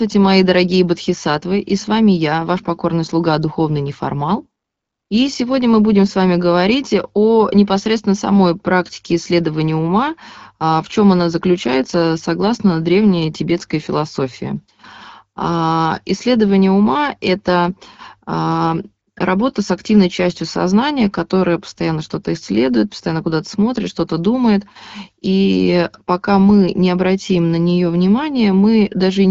мои дорогие бодхисаттвы, и с вами я, ваш покорный слуга Духовный Неформал. И сегодня мы будем с вами говорить о непосредственно самой практике исследования ума, а, в чем она заключается согласно древней тибетской философии. А, исследование ума — это а, Работа с активной частью сознания, которая постоянно что-то исследует, постоянно куда-то смотрит, что-то думает. И пока мы не обратим на нее внимание, мы даже и не